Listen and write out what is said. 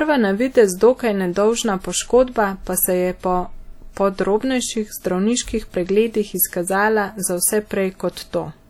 na videz dokaj nedolžna poškodba pa se je po podrobnejših zdravniških pregledih izkazala za vse prej kot to.